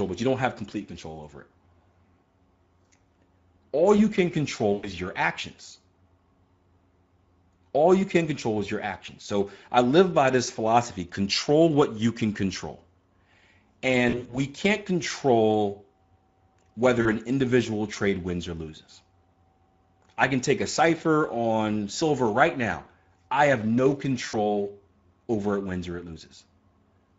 but you don't have complete control over it all you can control is your actions. All you can control is your actions. So I live by this philosophy control what you can control. And we can't control whether an individual trade wins or loses. I can take a cipher on silver right now. I have no control over it wins or it loses.